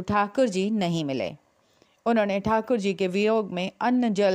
ठाकुर जी नहीं मिले उन्होंने ठाकुर जी के वियोग में अन्न जल